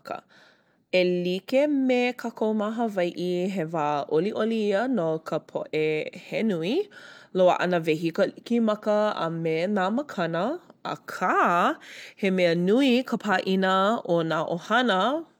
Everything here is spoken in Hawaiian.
E like me kākou ma Hawaiʻi, he wā ʻoliʻoli ia no ka poʻe he nui. Loaʻa nā wehi Kalikimaka a me nā makana. Akā he mea nui ka pāʻina o nā ʻohana